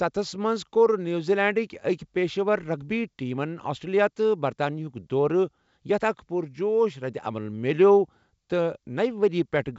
ستھَ منٛز کوٚر نیوزی لینڈٕکہِ أکہِ پیشہٕ ور رگبی ٹیمن آسٹریلیا تہٕ برطانیہ ہُک دورٕ، یتھ اکھ پُرجوش ردعمل میٛلیوو، تہٕ نوِ ؤریہِ پٮ۪ٹھٕ